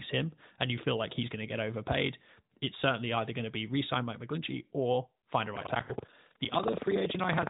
him and you feel like he's going to get overpaid, it's certainly either going to be re sign Mike McGlinchey or find a right tackle. The other free agent I had